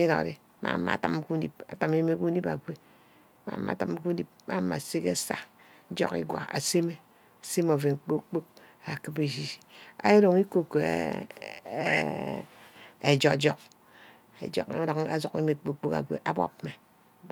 abînori amang mme adim ke unip, adîm mme ke unip ago. adim ke unip ago amang mme ase ke esa. ajug igwa asame, asame oven kpor-kpork. akaba echi-chi. Arí îrong iko-koi aj́ej́ug. ajug mme kpor-kpork ago abob mme. abopmeh